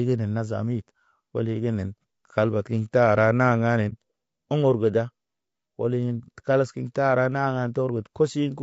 ge ne naza mid, koliŋ nen kalba keɲ ta. Taara naŋganen ɔŋ ɔrgo da kɔliŋ kalas kin tara naŋga torgod kosiŋko.